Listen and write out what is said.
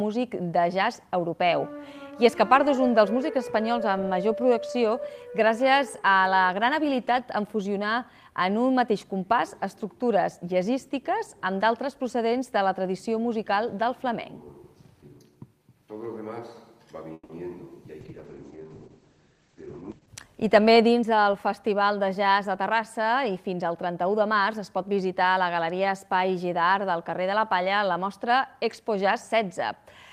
músic de jazz europeu. I és que Pardo és un dels músics espanyols amb major producció gràcies a la gran habilitat en fusionar en un mateix compàs estructures jazzístiques amb d'altres procedents de la tradició musical del flamenc. Todo lo demás va viniendo. I també dins del Festival de Jazz de Terrassa i fins al 31 de març es pot visitar a la Galeria Espai Gidart del carrer de la Palla la mostra Expo Jazz 16.